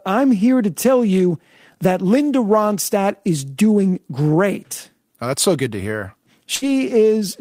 I'm here to tell you that Linda Ronstadt is doing great. Oh, that's so good to hear. She is